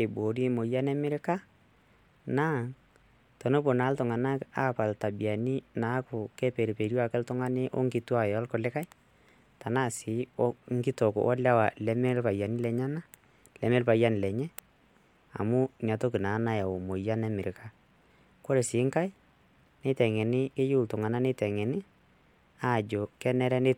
eiboori emoyian emirika naa tonopuo naa iltung'anak apal tabiani naaku keperuperu ake ltung'ani onkituak elkulikae tanaa sii nkitok olewa leme ilpayiani lenyenak, leme lpyian lenye iniatoki naa nayau moyian emirika kore siinkae neiteng'eni, keyieu iltung'ana neiteng'eni ajo kenere